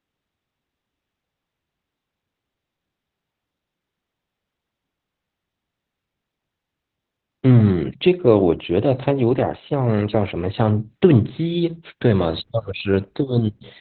嗯，这个我觉得它有点儿像叫什么，像炖鸡，对吗？像是炖，